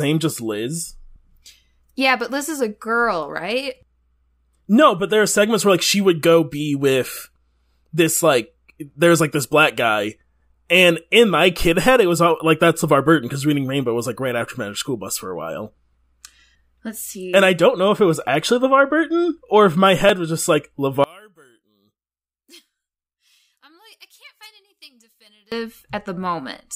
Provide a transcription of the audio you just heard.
name just Liz? Yeah, but Liz is a girl, right? No, but there are segments where like she would go be with this like there's like this black guy, and in my kid head it was all, like that's LeVar Burton because Reading Rainbow was like right after Magic School Bus for a while. Let's see. And I don't know if it was actually LeVar Burton or if my head was just like LeVar Burton. I'm like, I can't find anything definitive at the moment,